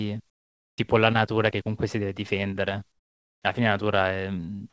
tipo la natura che comunque si deve difendere. Alla fine la natura è... mm,